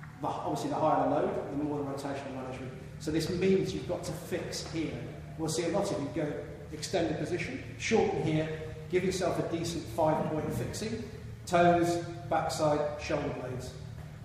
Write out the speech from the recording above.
obviously the higher the load, the more the rotational management. So this means you've got to fix here. We'll see a lot of you go extend the position, shorten here, give yourself a decent five point fixing, toes, backside, shoulder blades,